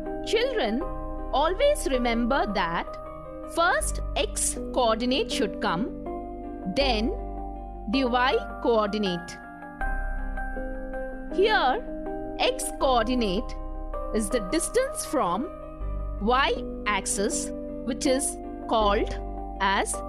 Children, always remember that first x coordinate should come, then the y coordinate. Here, x coordinate is the distance from y axis which is called as